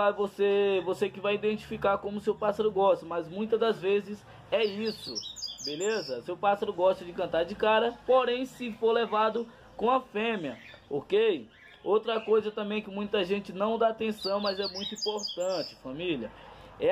vai, você, você que vai identificar como seu pássaro gosta, mas muitas das vezes é isso, beleza? Seu pássaro gosta de cantar de cara, porém se for levado com a fêmea, ok? Outra coisa também que muita gente não dá atenção, mas é muito importante, família, é